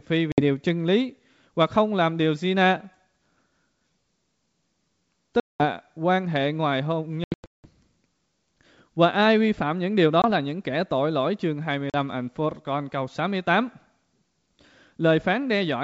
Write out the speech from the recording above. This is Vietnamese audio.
phi vì điều chân lý và không làm điều zina tức là quan hệ ngoài hôn nhân và ai vi phạm những điều đó là những kẻ tội lỗi chương 25 Al-Furqan câu 68 lời phán đe dọa